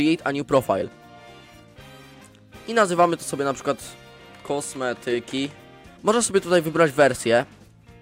create a new profile i nazywamy to sobie na przykład kosmetyki. Można sobie tutaj wybrać wersję.